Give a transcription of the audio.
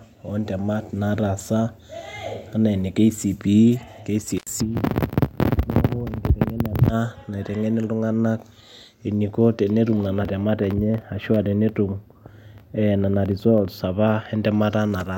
results oontemat naatasa ,anaa ine KCPE KCSE